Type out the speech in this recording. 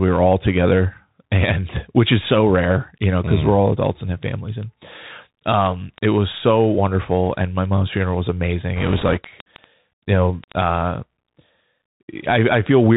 we were all together and which is so rare you know because mm. we're all adults and have families and um, it was so wonderful, and my mom's funeral was amazing. It was like, you know, uh, I I feel